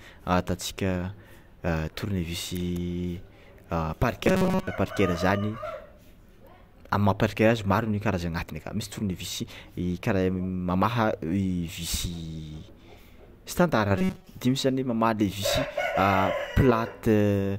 atantsika tornevisy parker ohatra parker zany amin'ny maha parker maro ny karazagny agnatiny akao misy tornevisy kara mamaha visy standard de misy anle mamaha le visy plate